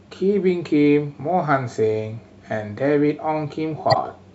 Kee Bee Khim Mohan Singh and David Ong Kim Huat